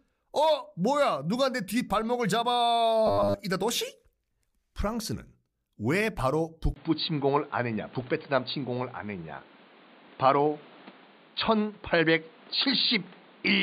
어 뭐야 누가 내 뒷발목을 잡아 이다 도시 프랑스는 왜 바로 북부 침공을 안 했냐 북베트남 침공을 안 했냐 바로 1870